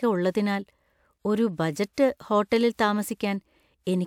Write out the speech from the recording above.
ഉള്ളതിനാൽ ഒരു ബജറ്റ് ഹോട്ടലിൽ താമസിക്കാൻ എനിക്ക്